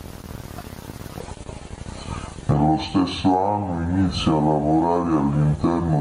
Nello stesso anno inizia a lavorare all'interno